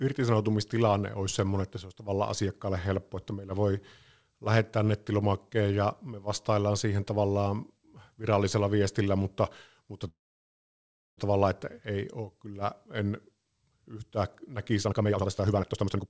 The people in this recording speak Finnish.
irtisanoutumistilanne olisi sellainen, että se olisi tavallaan asiakkaalle helppo, että meillä voi lähettää nettilomakkeen ja me vastaillaan siihen tavallaan virallisella viestillä, mutta, mutta tavallaan, että ei ole kyllä, en yhtään näkisi ainakaan meidän osalta sitä hyvää, että olisi tämmöistä niin